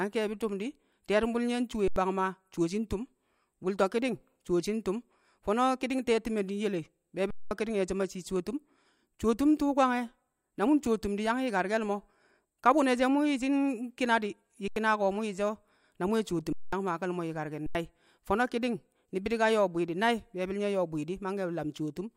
Nang nke̱e̱bi̱ tṵm di̱ ti̱ye̱rṵmbṵl nye̱ ncuwe bang Maa ncuwe ntṵm, bṵlto̱ ki̱ni̱ng nyi̱ cuwoshi ntṵm. Fo̱no̱ ki̱ni̱ng te̱ti̱me̱ di̱ nyele Be̱e̱bi̱l ki̱ni̱ng e̱ so̱ ma shii cuwo tṵm, cuwo tṵm ntṵṵ kwange̱, na mṵ ncuwo tṵm di̱ yang yi̱karke̱l mo̱ ka bṵne̱ she̱ mṵ yi̱shi̱ nki̱na di̱, ki̱na ko̱ mu̱ yi̱shi̱ o̱, na mu̱ cuwo tṵm yang nyi̱karke̱l mo̱ nai̱, fo̱no̱ ki̱di̱ng be̱bi̱l nye̱ di̱ ka nyo̱o̱ bwi̱i̱di̱ nai̱, be̱bi̱l nye̱ nyo̱o̱ bwi̱i̱di̱